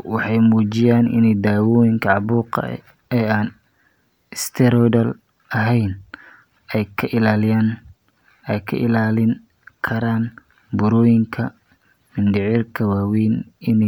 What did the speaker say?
waxay muujiyeen in dawooyinka caabuqa ee aan steroidal ahayn ay ka ilaalin karaan burooyinka mindhicirka waaweyn inay